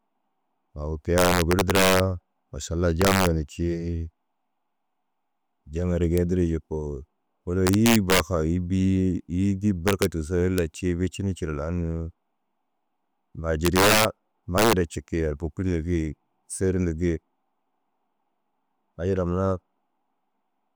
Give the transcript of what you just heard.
Kei a unnu girdiraa mašalla jaamiye na cii jaamiyaa ru ini geendirii jikuu kulo îyi baha îyi bîi îyi bîi belke tigisoo ille cii bicinii cire ru laar ni. Maajiririyaa maajira cikii agu bokor na gii sêsn na gii. Maajira mura na